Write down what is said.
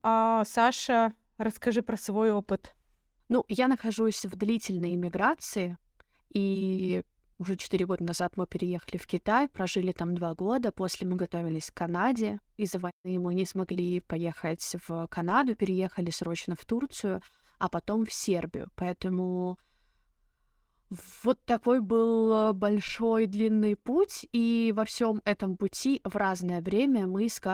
А, Саша, расскажи про свой опыт. Ну, я нахожусь в длительной иммиграции, и уже четыре года назад мы переехали в Китай, прожили там два года, после мы готовились к Канаде. Из-за войны мы не смогли поехать в Канаду, переехали срочно в Турцию, а потом в Сербию. Поэтому вот такой был большой длинный путь, и во всем этом пути в разное время мы